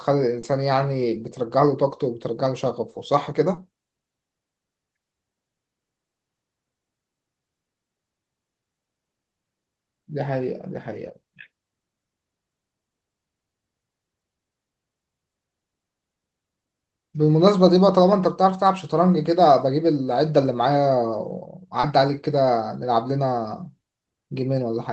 بتخلي الانسان يعني بترجع له طاقته وبترجع له شغفه صح كده دي حقيقة دي حقيقة بالمناسبة دي بقى طالما انت بتعرف تلعب شطرنج كده بجيب العدة اللي معايا وعدي عليك كده نلعب لنا جيمين ولا